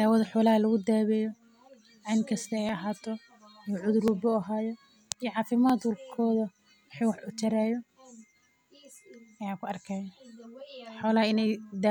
dawada xoolaha lagudaweyo, cenkasta ay ahaato, cudur walba ay ahaato, iyo cafimadkodha wucu wax utarayo ayan